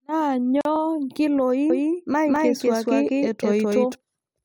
Naa nyoo nkiloi naaikesuaki etoito.